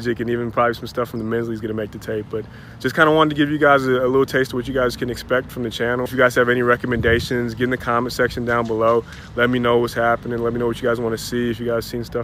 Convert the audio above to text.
and even probably some stuff from the men's league is going to make the tape. But just kind of wanted to give you guys a, a, little taste of what you guys can expect from the channel. If you guys have any recommendations, get in the comment section down below. Let me know what's happening. Let me know what you guys want to see. If you guys seen stuff